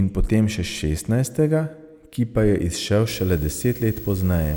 In potem še šestnajstega, ki pa je izšel šele deset let pozneje.